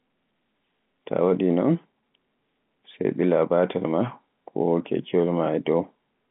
Ta waɗi don ɓila batal ma ko kekeyel ma e dow